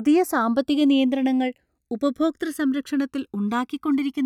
പുതിയ സാമ്പത്തിക നിയന്ത്രണങ്ങൾ ഉപഭോക്തൃ സംരക്ഷണത്തിൽ ഉണ്ടാക്കിക്കൊണ്ടിരിക്കുന്ന